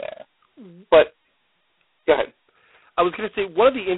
there. But go ahead. I was going to say one of the